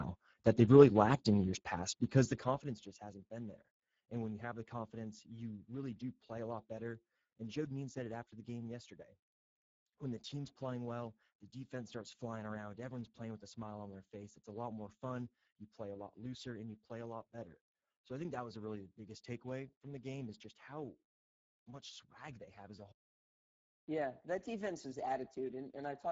now that they've really lacked in years past because the confidence just hasn't been there. And when you have the confidence, you really do play a lot better. And Joe said it after the game yesterday. When the team's playing well, the defense starts flying around. Everyone's playing with a smile on their face. It's a lot more fun. You play a lot looser and you play a lot better. So I think that was really the biggest takeaway from the game is just how much swag they have as a whole. Yeah, that defense's attitude. And, and I talked